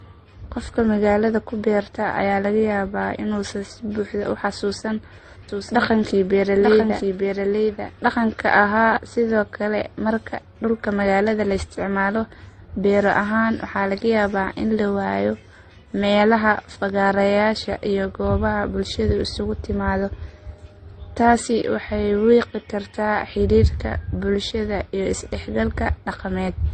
Qofka magaalada ku beerta ayaa laga yaabaa inuusan si buuxda u xasuusan dhaqankii beeralayda dhaqanka ahaa. Sidoo kale, marka dhulka magaalada la isticmaalo beero ahaan, waxaa laga yaabaa in la waayo meelaha fagaareyaasha iyo goobaha bulshadu isugu timaado. Taasi waxay wiiqi kartaa xidhiidhka bulshada iyo isdhexgalka dhaqameed.